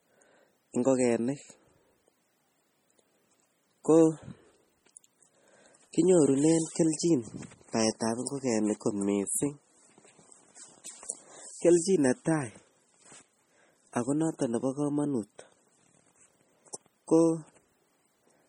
ngogenik, ko kinyorunen kelchin baet ab ngogenik kot mising, kelchin netai ago noton nebo komonut, ko